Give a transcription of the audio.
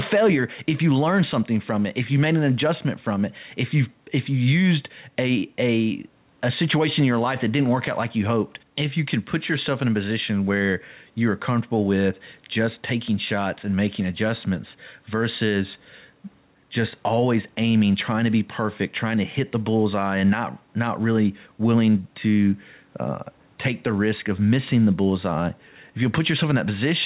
failure if you learn something from it, if you made an adjustment from it, if you if you used a a a situation in your life that didn't work out like you hoped, if you can put yourself in a position where you are comfortable with just taking shots and making adjustments versus just always aiming, trying to be perfect, trying to hit the bullseye, and not not really willing to uh, take the risk of missing the bullseye. If you put yourself in that position,